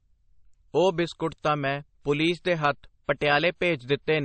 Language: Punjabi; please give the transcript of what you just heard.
ਉਹ ਬਿਸਕੁਟ ਤਾਂ ਮੈਂ ਪੁਲੀਸ ਦੇ ਹੱਥ ਪਟਿਆਲੇ ਭੇਜ ਦਿੱਤੇ